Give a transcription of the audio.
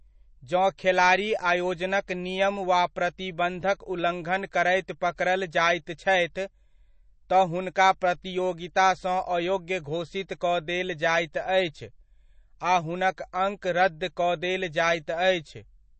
जँ खेलाड़ी आयोजनक नियम वा प्रतिबन्धक उल्लङ्घन करैत पकड़ल जाइत छथि, तँ हुनका प्रतियोगितासँ अयोग्य घोषित कऽ देल जाइत अछि आ हुनक अङ्क रद्द कऽ देल जाइत अछि।